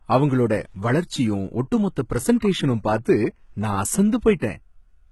அவங்களோட வளர்ச்சியும் ஒட்டுமொத்த பிரசன்டேஷனும் பார்த்து நான் அசந்து போயிட்டேன்.